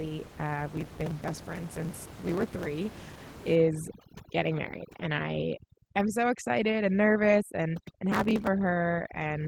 uh, we've been best friends since we were three, is getting married, and I am so excited and nervous and and happy for her and